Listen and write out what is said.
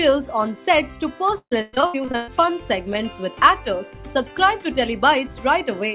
serial on sets to personal interviews and fun segment with actors subscribe to Telebytes right away